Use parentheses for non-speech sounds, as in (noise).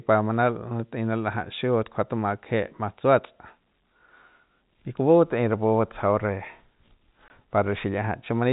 manal'a pa manatei nal'ajat xiut kjua tu'uey tuma kjua tuma kje matsuats (noise) y kupu (noise) batey rapu (noise) batsajau pa re xil'iajat chiu mani